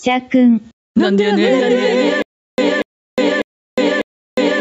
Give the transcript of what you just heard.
写くんなんでやねんなんでやねんなんで